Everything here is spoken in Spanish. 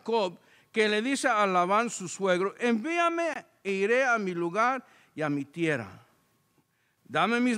Jacob, que le dice a Labán su suegro, envíame e iré a mi lugar y a mi tierra. Dame mis